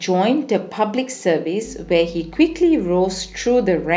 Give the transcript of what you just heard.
joined the public service where he quickly rose through the